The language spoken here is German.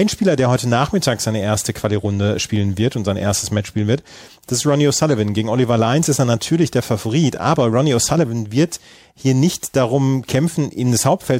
Spieler, der heute Nachmittag seine erste Quali-Runde spielen wird und sein erstes Match spielen wird, das ist Ronnie O'Sullivan. Gegen Oliver Lyons ist er natürlich der Favorit, aber Ronnie O'Sullivan wird hier nicht darum kämpfen, in das Hauptfeld